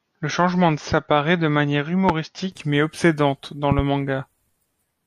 Le changement de sexe apparaît de manière humoristique mais obsédante dans le manga.